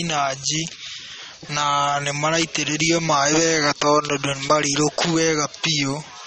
spinanch, na nĩ maraitĩrĩrio maĩ wega, tondũ nĩmarirũkũ wega biũ,